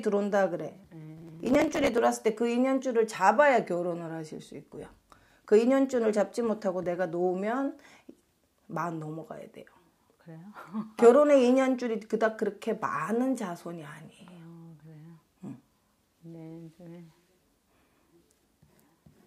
들어온다 그래. 인연줄이 들어왔을 때 그 인연줄을 잡아야 결혼을 하실 수 있고요. 그 인연줄을 잡지 못하고 내가 놓으면 만 넘어가야 돼요. 그래요? 결혼의 인연줄이 그닥 그렇게 많은 자손이 아니에요. 어, 그래요? 응. 네, 네.